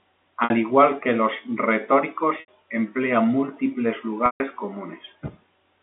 Al igual que los retóricos, emplea múltiples lugares comunes.